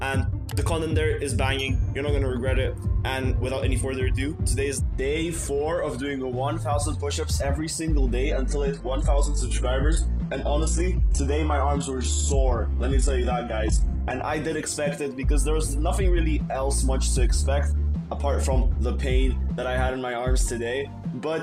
and the content there is banging. You're not going to regret it. And without any further ado, today is day four of doing 1,000 push ups every single day until it's 1,000 subscribers. And honestly, today my arms were sore. Let me tell you that, guys. And I did expect it because there was nothing really else much to expect apart from the pain that I had in my arms today. But